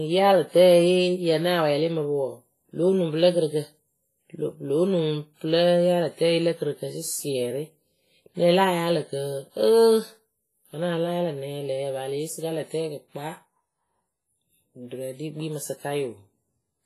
yaalɨ tɛye ya na wɛɛlɩ mɨ pɨ wɔɔ lóo nuŋ pɨlǝ kɨrɨkǝ. Pɨlo nuŋ pɨlǝ yaalɨ tǝɛ lǝ kɨrɨkǝ sɩsɩɛrɩ. Nɛŋ la ayaalɨ kǝ ǝooo vǝnɨŋ ala yaalɨ nɛŋyǝ lǝyǝ paa eleye sɩkalǝtɛ kɨkpa. dudurǝ ɖi kpii mɨ sɩkayooo.